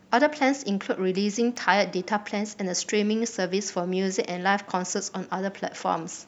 other plans include releasing tiered data plans and a streaming service for music and live concerts on other platforms